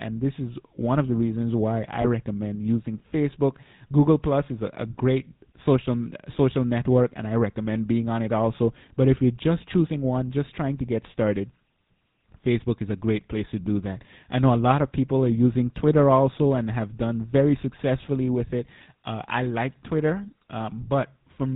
And this is one of the reasons why I recommend using Facebook. Google Plus is a, a great social social network and I recommend being on it also. But if you're just choosing one, just trying to get started, Facebook is a great place to do that. I know a lot of people are using Twitter also and have done very successfully with it. Uh, I like Twitter. Um, but for